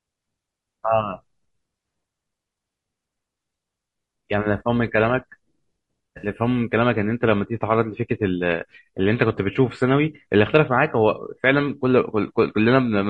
اه يعني انا فاهم من كلامك اللي فهمه من كلامك ان انت لما تيجي تتعرض لفكره ال- اللي انت كنت بتشوفه في ثانوي اللي اختلف معاك هو فعلا كل كل- كل- كلنا بن-